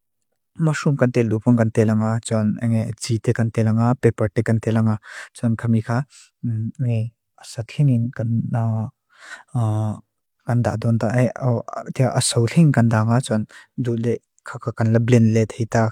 mushroom kandela, lupon kandela nga. Txuan engi chete kandela nga, peperte kandela nga. Txuan kami ahan, asa tingin kandela nga. Asa tingin kandela nga, txuan du lé kakakandela blin lé teita